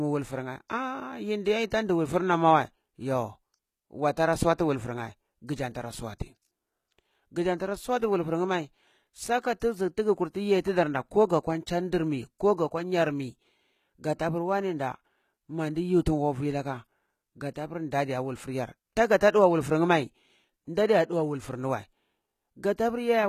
mu wulfurnye ah diye yitan di wulfur na wawəi yo wa tara suwati wulfurnye? Gijan tara suwati gijan tara suwati wulfurn mai, saka ti tigi kurti yah tidar da koga kwa chandir mi ko ga kwa nyar mi ga tapur wanen da mandi yuti ko vi laka gatan pur danda diye wulfur yar taga ta ɗuwa wulfurn mai dadiya duwa wulfur m wəi gata pur